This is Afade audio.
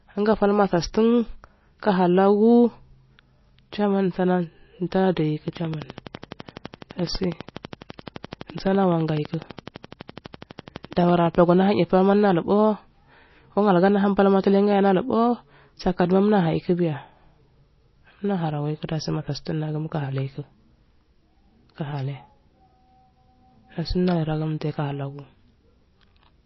nga falmasta tun muka hallagu chamman sannan nda doye chamna dasi nzana wangai gu dawara dogoye nahun ye nahebo homalu guna yemalu bo sakihe ma muna haikubiya muna hai weido dasi munas tuma gi muga halegu